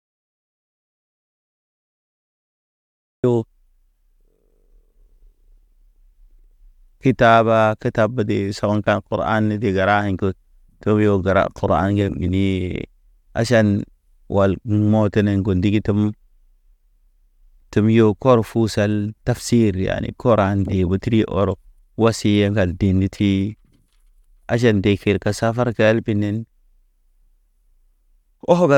yo, kitaaba ketab de sawakan kuran e de gəra ḭko. Tobyo gəra kura̰ aŋgem bini. Aʃan wal mɔ tene ŋgo ndigi tem, tebyo kɔr fu sal tabsi re ane kɔran de o tri ɔrɔ. Wasi ye ŋgal diniti, aʃan ndeker kal safar ke el pinen. Ɔk ɓar